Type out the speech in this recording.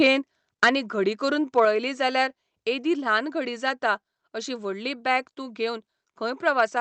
घेन आनी घडी करून पळयली जाल्यार एदी ल्हान घडी जाता अशी व्हडली बेग तूं घेवन खंय प्रवासाक